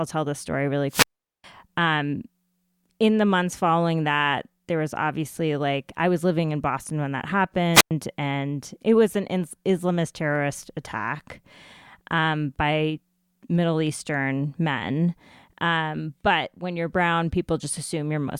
I'll tell the story really Um, in the months following that, there was obviously like I was living in Boston when that happened, and it was an Islamist terrorist attack um, by Middle Eastern men. Um, but when you're brown, people just assume you're